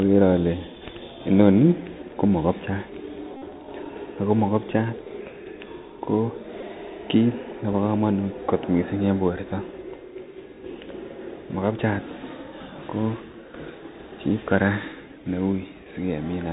okere ole inoni ko mokobchat ako mikobja ko kit nebo komonut kot missing en borto mokobja ko kit Koraa neui sikemin